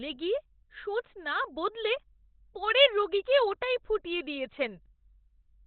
গিয়ে সুঁচ না বদলে পরের রোগীকে ওটাই ফুটিয়ে দিয়েছেন।